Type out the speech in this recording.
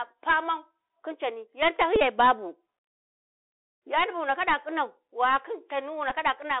pamau khin cani yan tahyiyai babu, yani wu ndaka ɗa ƙhinnau wa khin canu wu ndaka ɗa ƙhinna